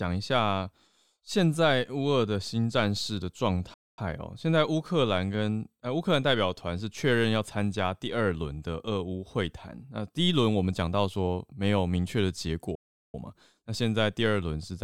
讲一下现在乌俄的新战事的状态哦。现在乌克兰跟呃乌克兰代表团是确认要参加第二轮的俄乌会谈。那第一轮我们讲到说没有明确的结果嘛，那现在第二轮是